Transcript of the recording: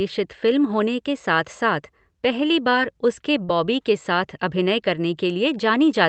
film होने के साथ साथ पहली बार उसके बॉबी के साथ अभिनय करने के लिए जानी